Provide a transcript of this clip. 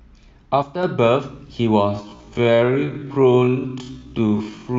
after birth he was very prone to